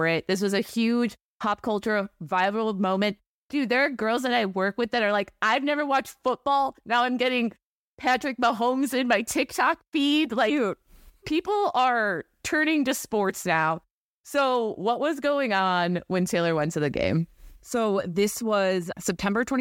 it. This was a huge pop culture viral moment. Dude, there are girls that I work with that are like, I've never watched football. Now I'm getting Patrick Mahomes in my TikTok feed. Like, Dude people are turning to sports now. So, what was going on when Taylor went to the game? So this was September